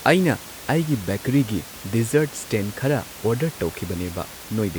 ꯑꯩꯅ ꯑꯩꯒꯤ ꯕꯦꯀꯔꯤꯒꯤ ꯗꯤꯖꯔꯠ ꯁ꯭ꯇꯦꯟ ꯈꯔ ꯑꯣꯔꯗꯔ ꯇꯧꯈꯤꯕꯅꯦꯕ